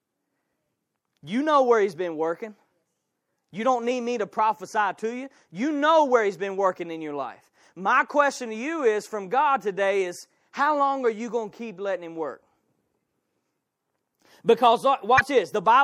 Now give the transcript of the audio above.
You know where he's been working. You don't need me to prophesy to you. You know where he's been working in your life. My question to you is from God today is how long are you going to keep letting him work? Because uh, watch this, the Bible